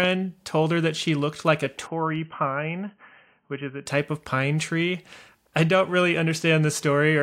told her that she looked like a Torrey pine, which is a type of pine tree. I don't really understand the story or